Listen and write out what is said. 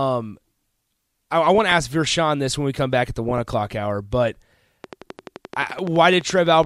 um, I, I want to ask Vershawn this when we come back at the one o'clock hour, but I, why did Trev